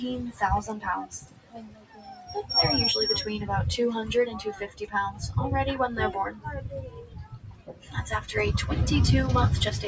14,000 pounds. They're usually between about 200 and 250 pounds already when they're born. That's after a 22-month gestation